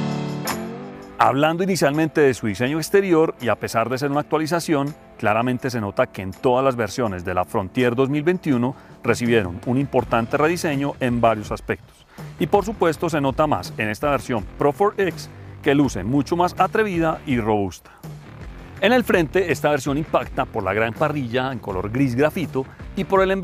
Hablando inicialmente de su diseño exterior y a pesar de ser una actualización, claramente se nota que en todas las versiones de la Frontier 2021 recibieron un importante rediseño en varios aspectos. Y por supuesto se nota más en esta versión Pro 4X que luce mucho más atrevida y robusta. En el frente, esta versión impacta por la gran parrilla en color gris grafito y por el